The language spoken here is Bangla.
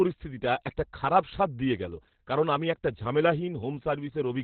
পরিস্থিতিটা একটা খারাপ স্বাদ দিয়ে গেলো, কারণ আমি একটা ঝামেলাহীন হোম সার্ভিসের